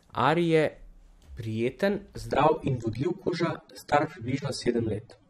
Ari je prijeten, zdrav in vodljiv kuža, star približno sedem let.